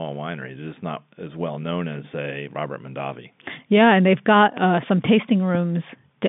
winery; it's just not as well known as say Robert Mondavi. Yeah, and they've got uh, some tasting rooms